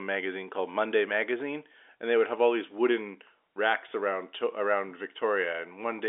magazine called monday magazine and they would have all these wooden racks around to, around victoria and one